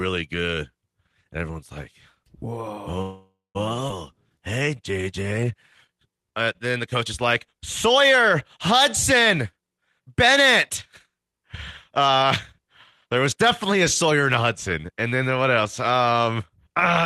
really good. And everyone's like, whoa, whoa, oh, hey JJ. Uh, then the coach is like, Sawyer, Hudson, Bennett. Uh, there was definitely a Sawyer and a Hudson. And then what else? Um, uh,